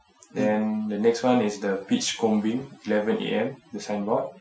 then the next one is the beach combing eleven a_m the signboard